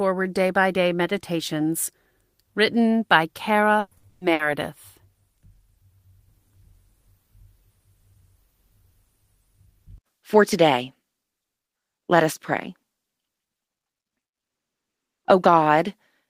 Forward Day by Day Meditations, written by Cara Meredith. For today, let us pray. O oh God,